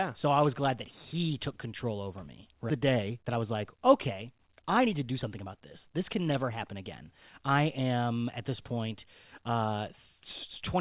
So I was glad that he took control over me, right? the day that I was like, okay, I need to do something about this. This can never happen again. I am at this point uh